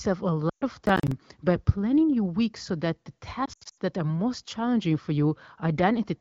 yourself a of time by planning your week so that the tasks that are most challenging for you are done at the